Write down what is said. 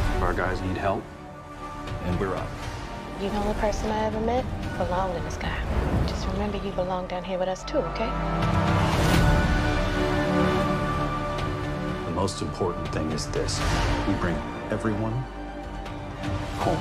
our guys need help, and we're up. You're the only person I ever met belonged in this guy. Just remember you belong down here with us too, okay? The most important thing is this. We bring everyone home.